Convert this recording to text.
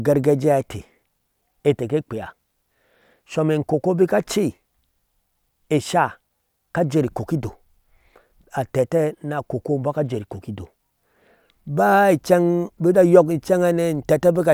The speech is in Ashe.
ogarjiya e ninte ete ke kpea some enkko bikacei esha ka ajer iko kido, aba incen bik je ayɔk incen hanei intete bik